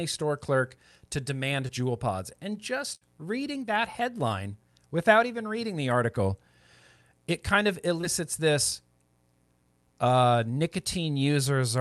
a store clerk to demand JUUL pods. And just reading that headline without even reading the article, it kind of elicits this uh, nicotine users